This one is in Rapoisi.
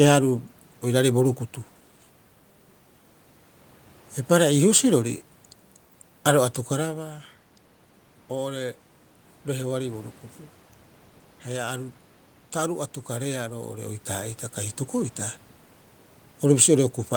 haaruu oiraarei bo rukutu, eipaareha ii husirori a ro atukaraba oo'ore roheoarei bo rukutu, haia ta oru atukareea roo'ore oitaa'iita kai hituku'iita orubisi oo'ore